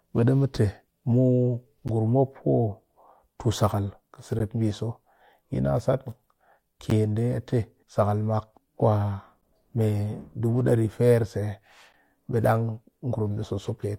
ɓɨ du mu te ngurum mop kɨ tu sakal ka serep mbiso yi na sat ken ndee yi na sat ken nde a tɨ sakal mak me dubu dari fire se ɓe dang ngurum ɗe soso pe